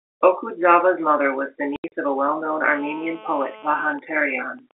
Okudzava's mother was the niece of a well-known Armenian poet, Vahan Terian.